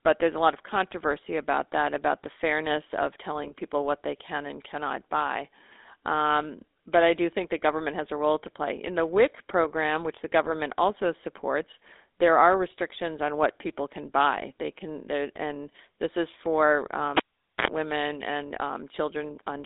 but there's a lot of controversy about that, about the fairness of telling people what they can and cannot buy. Um, but I do think the government has a role to play. In the WIC program, which the government also supports, there are restrictions on what people can buy. They can, and this is for um, women and um, children under